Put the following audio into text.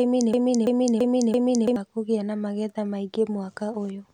Arĩmi wa kũgĩa na magetha maingĩ mwaka ũyũ